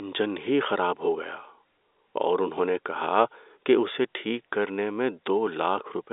engine ہی خراب ہو گیا اور انہوں نے کہا کہ اسے ٹھیک کرنے میں دو لاکھ روپے